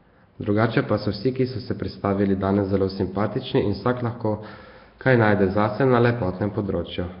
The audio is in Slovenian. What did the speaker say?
Drugače pa so vsi, ki so se predstavili danes, zelo simpatični in vsak lahko kaj najde zase na lepotnem področju.